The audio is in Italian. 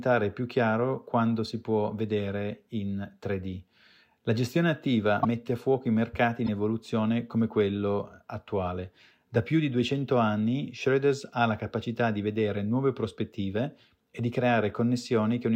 diventare più chiaro quando si può vedere in 3D. La gestione attiva mette a fuoco i mercati in evoluzione come quello attuale. Da più di 200 anni Schroeders ha la capacità di vedere nuove prospettive e di creare connessioni che un